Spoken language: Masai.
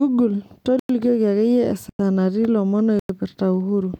google tolikioki akeye esaa natii lomon oipirta uhuru